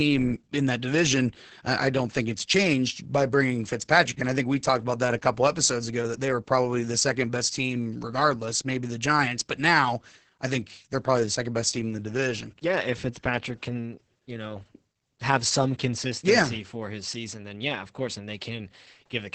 team in that division. I, I don't think it's changed by bringing Fitzpatrick. And I think we talked about that a couple episodes ago that they were probably the second best team regardless, maybe the Giants. But now I think they're probably the second best team in the division. Yeah, if Fitzpatrick can you know, have some consistency yeah. for his season, then yeah, of course, and they can give the